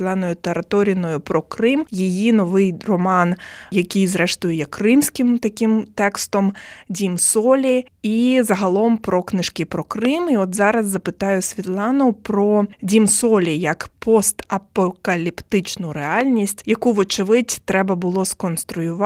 Світланою Тараторіною про Крим. Її новий роман, який, зрештою, є кримським таким текстом Дім Солі, і загалом про книжки про Крим. І от зараз запитаю Світлану про Дім Солі як постапокаліптичну реальність, яку, вочевидь, треба було сконструювати.